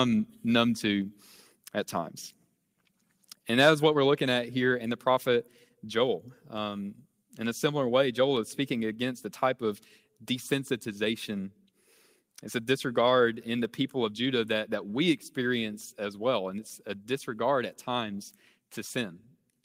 become numb to at times. And that is what we're looking at here in the prophet Joel. Um, in a similar way, Joel is speaking against the type of desensitization. It's a disregard in the people of Judah that, that we experience as well. And it's a disregard at times to sin.